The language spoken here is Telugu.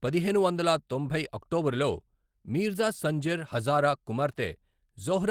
పదిహేను వందల తొంభై అక్టోబరులో మీర్జా సంజర్ హజారా కుమార్తె జోహ్రా